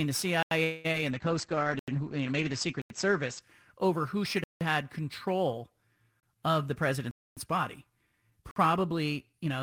the CIA and the Coast Guard and you know, maybe the Secret Service over who should had control of the president's body. Probably, you know, they put him in there and